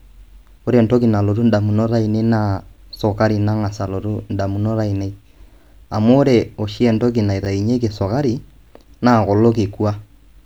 ore entoki nalotu indamunot ainei naa sukari nang'as alotu indamunot ainei amu ore oshi entoki naitayunyieki sukari naa kulo kikua,